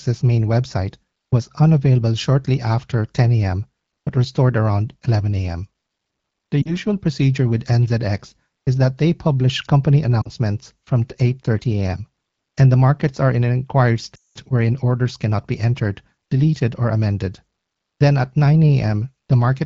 main website was unavailable shortly after 10 a.m., but restored around 11 a.m. The usual procedure with NZX is that they publish company announcements from 8:30 a.m. and the markets are in an inquired state wherein orders cannot be entered, deleted or amended. Then at 9 a.m., the market